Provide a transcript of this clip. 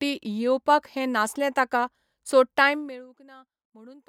येवपाक हें नासलें ताका, सो टायम मेळूंक ना म्हणून